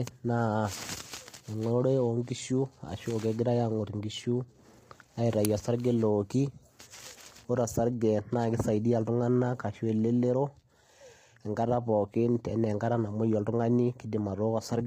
naa eng'orore onkishu ashu kegirae ang'or inkishu aitayu osarge lowoki ore osarge naa kisaidia iltung'anak ashu elelero enkata pookin enaa enkata namuoi oltung'ani kidim atooko osarge